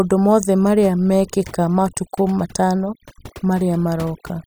maũndũ mothe marĩa mekĩka matukũ matano marĩa maroka